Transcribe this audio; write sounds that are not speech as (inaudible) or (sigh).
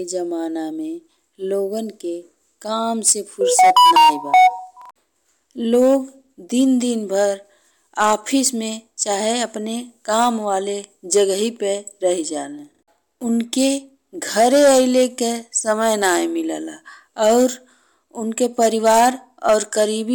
जमाना में लोगन के काम से फुर्सत (noise) नहीं बा। लोग दिन दिन भर ऑफिस में चाहे अपने काम वाले जगहिए पे रही जाले। (noise) उनके घरे आएले के समय नहीं मिले ला और उनके परिवार और करीबी